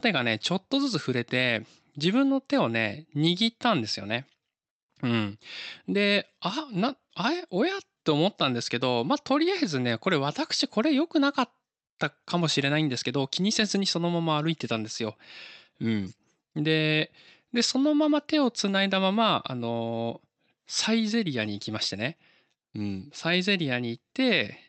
手がね、ちょっとずつ触れて、自分の手をね、握ったんですよね。うん。で、あ、な、あれ、親って思ったんですけど、まあ、とりあえずね、これ私、これ良くなかったかもしれないんですけど、気にせずにそのまま歩いてたんですよ。うん。で、で、そのまま手をつないだまま、あのー、サイゼリアに行きましてね。うん。サイゼリアに行って、